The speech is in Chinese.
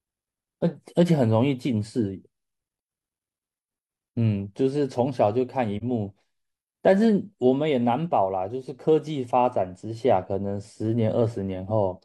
而而且很容易近视眼嗯，就是从小就看荧幕，但是我们也难保啦，就是科技发展之下，可能十年、二十年后，